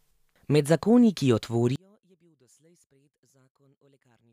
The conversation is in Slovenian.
Med zakoni, ki jo tvorijo, je bil doslej sprejet zakon o lekarniški